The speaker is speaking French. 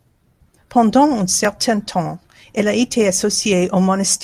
Pendant un certain temps, elle a été associée au monastère